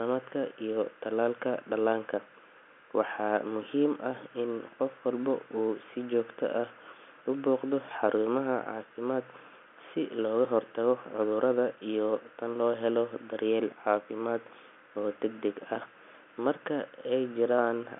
dhalmada, iyo talaalka dhallaanka. Waxaa muhiim ah in qof walba uu si joogto ah u booqdo xarumaha caafimaadka si looga hortago cudurrada iyo in loo helo daryeel caafimaad oo degdeg ah marka ay jiraan